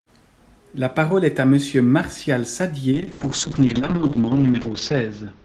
La parole est à Monsieur Martial Saddier, pour soutenir l’amendement numéro seize.